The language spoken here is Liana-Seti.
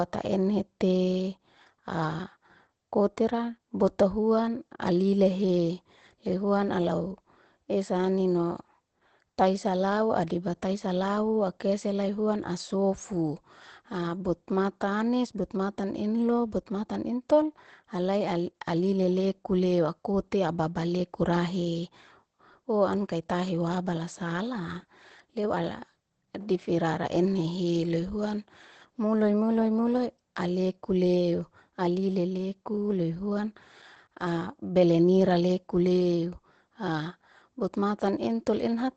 ene te, a kotera botu huan alilehe. Lehuan alau esi nino taisalau, adiba taisalau, a keselai huanasofu, a butmataanis, butmataan inlo, butmataan intol, halai alileleku lehu, akoti ababaleku rahi. O ankaitahi wabala sala, lehu ala difirara ene hee. Lehuan mulai mului mului alileleku lehu, alileleku. Lehunan a balenira leku lehu, a batamataan intol ihatal